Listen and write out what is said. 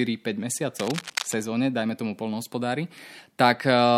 4, 5 mesiacov v sezóne, dajme tomu polnohospodári, tak uh,